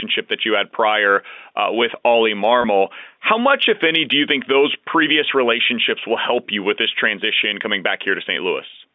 that you had prior uh, with Ollie Marmol. How much, if any, do you think those previous relationships will help you with this transition coming back here to St. Louis?